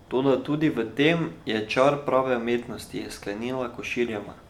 Toda tudi v tem je čar prave umetnosti, je sklenila Koširjeva.